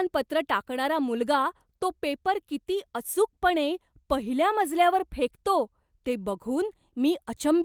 टाकणारा मुलगा तो पेपर किती अचूकपणे पहिल्या मजल्यावर फेकतो ते बघून मी अचंबित